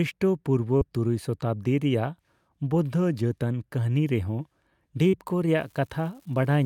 ᱠᱷᱨᱤᱥᱴᱚ ᱯᱩᱨᱵᱚ ᱛᱩᱨᱩᱭ ᱥᱚᱛᱟᱵᱽᱫᱤ ᱨᱮᱭᱟᱜ ᱵᱳᱫᱫᱷᱚ ᱡᱟᱹᱛᱟᱱ ᱠᱟᱹᱦᱱᱤ ᱨᱮᱦᱚᱸ ᱰᱷᱤᱯᱠᱚ ᱨᱮᱭᱟᱜ ᱠᱟᱛᱷᱟ ᱵᱟᱲᱟᱭ ᱧᱟᱢᱚᱜᱼᱟ